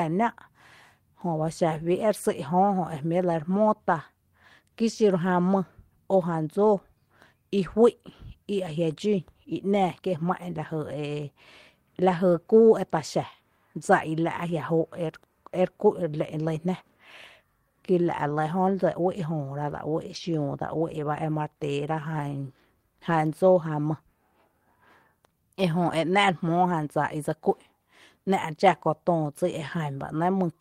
nⱥⱥ’ jöba xa juí ere sý’ jöö jö e jmí’ re lɇ re jmóo tá kí xiru jan mý o jan dsóo i ju´’in’ i a jiⱥ dxún i nⱥⱥ kié’ jman’n lajy kúu etaxⱥ dsa ila’ a jia’ jóo’ ere kú’n re lé’n, kí la’ jö dse uí’i’ jööra, dse uí’i’ xiüü emare téera jan dsóo jan mý, ejö e ‘nⱥⱥ’ re jmóo jan dsa i dse kún’n nⱥⱥ’ redxá köö töö dsí ejan bá ‘nɇɇ’ mú